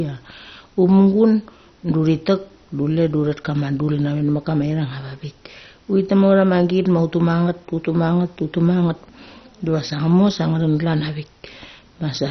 cha utmu gun du uthi tek de chule de ut the kama dul nave necha mit ka ma ithang a veing bik. Uthitek ma autha ma git ma uttu ma nget uttu ma nget, uttu ama nget diva sa ngmo sa ngthen glan a vit vik, a sa